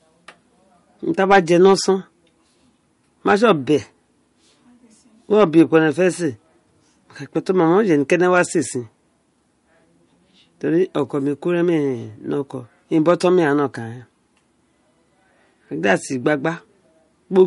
urun tr a wa jẹ́ ni ọsọn o ma tse ọbẹ were ọbe ekpo owun ē̱nē fé si ēē ren mo ka kpe oton mi ghaan urun bo̱ko̱ owun ene wa sl ēé sin to ri ọkọ mr ku rẹẹn hi odon ti ēē hi gruka emi o̱to̱n mi ghaan no kaa a ka gin da sl ēē igbagba